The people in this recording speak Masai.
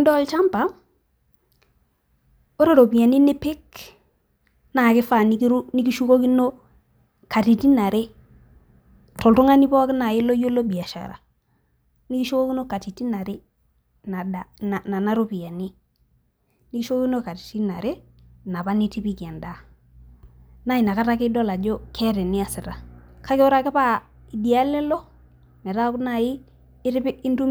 kedaa olchampa, ore ropiyiani nipik naa kifaa nikishukokino katitin are, toltungani pookin naaji loyiolo biashara. nikishukokino katitin are. nena ropiyiani. nikishukokino katitin are, inapa nitipikie edaa. naa inakata ake idol ajo keeta eniasiata. kake ore paa idialo elo. metaaku naaji